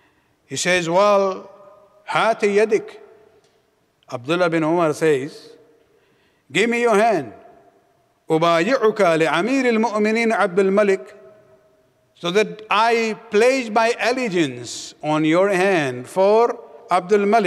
He says, well, hati yadik. Abdullah bin Umar says, give me your hand. al-amir al-mu'minin, عبد Malik so that I pledge my allegiance on your hand for Abdul Malik.